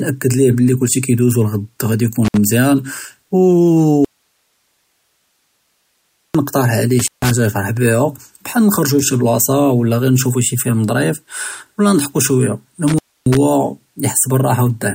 סְנַאכֵּד לִיה בִּאֲנָּא כֻּל שִּׁי יְדוּז וְגַ'אִי יְכוּן מְזְיָּאן וְגַ'אִי נְקְתָּרֵח לִיה חַאגָ'ה יְפַרַח בִּיהָ בְּחַל נְחְ'רֻגוּ שִי בְּלַאסָה וְלָא עְ'יר נְשׁוּפוּ שִי פִילְם דְּרִיף וְלָא נְדַחְקוּ שְוַיָּא, הֻוָא יְחֵס בִּאֶלְרָאחָה וְאֶדְדַעְם.